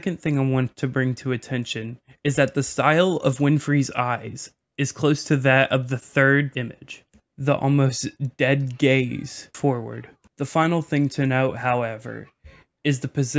second thing I want to bring to attention is that the style of Winfrey's eyes is close to that of the third image the almost dead gaze forward. The final thing to note, however, is the position